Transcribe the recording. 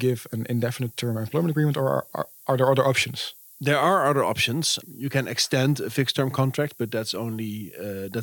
give an indefinite term employment agreement, or are, are, are there other options? There are other options. You can extend a fixed term contract, but that's only uh, that's